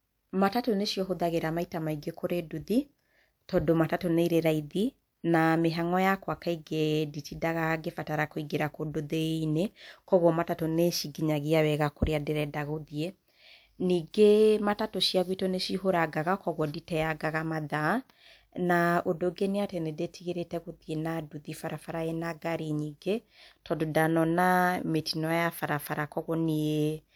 Matatũ nĩcio hũthagĩra maita maingĩ kurĩ nduthi, tondũ matatu nĩ ĩrĩ raithi, na mĩhang'o yakwa kaingĩ nditindaga kaingĩ ngĩbatara kũingĩra kũndũ thĩini. Koguo matatũ nĩ cinginyagia wega kũrĩa nyendaga gũthiĩ. Kaingĩ matatũ nĩ cihũrangaga koguo nditeyangaga matha na ũndũ ũngĩ nĩ ndĩtigĩrĩte gũthiĩ na ndũthi bara ĩna ngari nyingĩ, tondũ ndanona mĩtino ya barabara, koguo niĩ